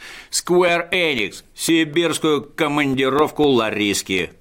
Square Enix – сибирскую командировку Лариски